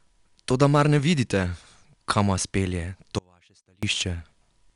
Toda mar ne vidite, kam vas pelje to stališče?